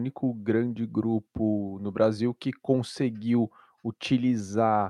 único grande grupo no Brasil que conseguiu utilizar